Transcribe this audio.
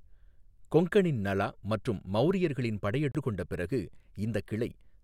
கொங்கனின் நலா மற்றும் மௌரியர்களின் படையெடுப்புகளை எதிர்கொண்ட பிறகு இந்தக் கிளை